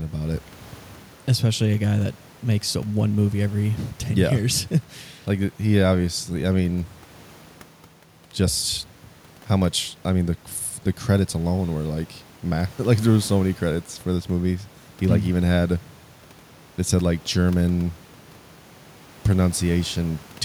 about it. Especially a guy that makes some, one movie every 10 yeah. years. like he obviously, I mean, just how much, I mean, the, the credits alone were like, math, like there were so many credits for this movie. He like mm-hmm. even had, it said like German pronunciation